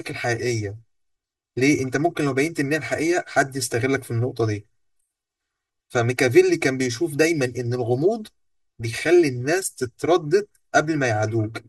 الحقيقية ليه انت ممكن لو بينت ان هي الحقيقية حد يستغلك في النقطة دي فميكافيلي كان بيشوف دايما ان الغموض بيخلي الناس تتردد قبل ما يعادوك